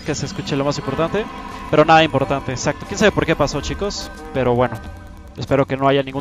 que se escuche lo más importante. Pero nada importante, exacto. ¿Quién sabe por qué pasó, chicos? Pero bueno, espero que no haya ningún